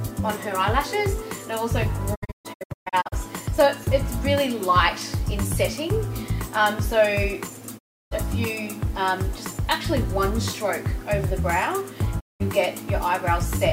on her eyelashes and I've also groomed her brows. So it's, it's really light in setting. Um, so a few, um, just actually one stroke over the brow you get your eyebrows set